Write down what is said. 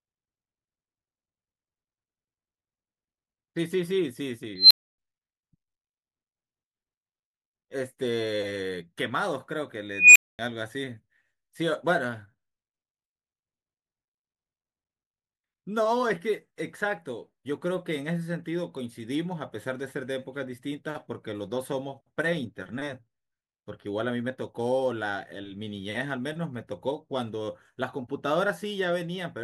Sí, sí, sí, sí, sí. este, quemados, creo que les algo así. Sí, bueno, no, es que, exacto, yo creo que en ese sentido coincidimos a pesar de ser de épocas distintas porque los dos somos pre-internet, porque igual a mí me tocó, la, el, mi niñez al menos me tocó cuando las computadoras sí ya venían, pero